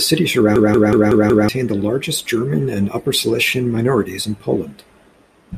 city surroundings contain the largest German and Upper Silesian minorities in Poland.